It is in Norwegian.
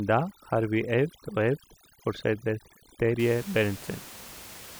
da har vi øvd og øvd, fortsetter Terje Berntsen.